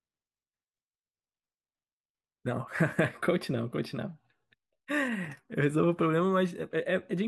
Não, coach não, coach não. Eu resolvo o problema, mas é, é- é de